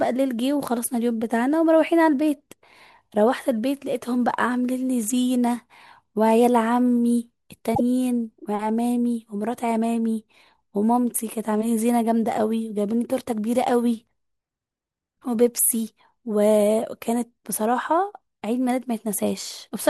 بقى الليل جه وخلصنا اليوم بتاعنا ومروحين على البيت روحت البيت لقيتهم بقى عاملين لي زينه وعيال عمي التانيين وعمامي ومرات عمامي ومامتي كانت عاملين زينة جامدة قوي وجايبين لي تورتة كبيرة قوي وبيبسي و- وكانت بصراحة عيد ميلاد ما يتنساش وبصراحة